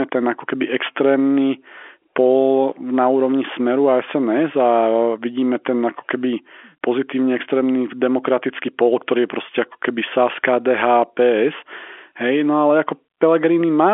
ten ako keby extrémny pol na úrovni Smeru a SNS a vidíme ten ako keby pozitívne extrémny demokratický pol, ktorý je proste ako keby SAS, KDH, PS. Hej, no ale ako Pellegrini má